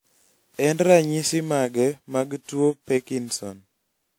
en ranyisi mage mag tuo paekinson?